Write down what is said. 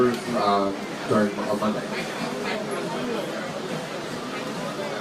Bruce uh, during uh, Monday.